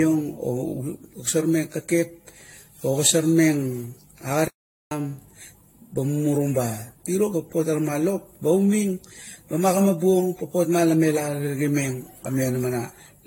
maiong ogosarmeng kekep. ogosarmeng agarip maiam ba mumurum ba. Tiro ga papot ara ma lop ba umieng, ba magamabuong papot mala melau terigimeng ga maionamar